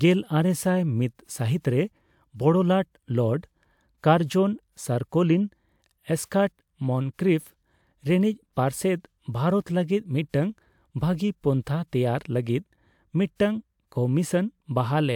ᱜᱮᱞᱟᱨᱮᱥᱟᱭ ᱢᱤᱫ ᱥᱟᱦᱤᱛ ᱨᱮ ᱵᱚᱲᱚ ᱞᱟᱴ Lord Curzon sir Colin Scott Moncrieff ᱨᱮᱱᱤᱡ ᱯᱟᱨᱥᱮᱫ ᱵᱷᱟᱨᱚᱛ ᱞᱟᱹᱜᱤᱫ ᱢᱤᱫᱴᱟᱝ ᱵᱷᱟᱹᱜᱤ ᱯᱚᱱᱛᱷᱟ ᱛᱮᱭᱟᱨ ᱞᱟᱹᱜᱤᱫ ᱢᱤᱫᱴᱟᱝ ᱠᱚᱢᱤᱥᱚᱱ ᱵᱟᱦᱟᱞ